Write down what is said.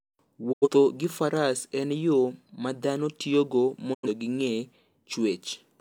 Wuotho gi faras en yo ma dhano tiyogo mondo ging'e chwech.